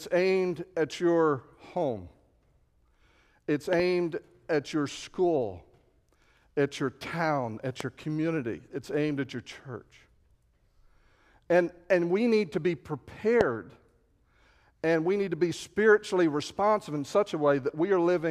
aimed at your home, it's aimed at your school, at your town, at your community, it's aimed at your church. And, and we need to be prepared and we need to be spiritually responsive in such a way that we are living